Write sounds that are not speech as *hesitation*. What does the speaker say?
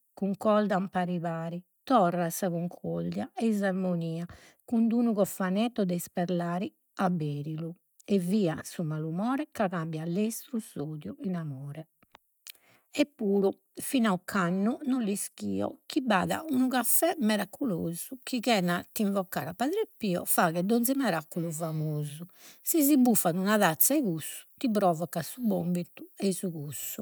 cuncordan pari pari, torrat sa cuncordia ei s'armonia cun d'unu cofanetto de Isperlari, abberilu, e via su malumore, ca cambiat lestru s'odiu in amore. Eppuru fin'a ocannu non l'ischio chi b'at unu caffè meraculosu, chi chena t'invocare a Padre Pio, faghet donzi meraculu famosu, *hesitation* si buffat una tazza 'e cussu ti provocat su bombitu e su cussu.